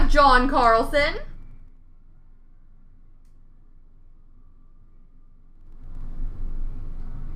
of John Carlson.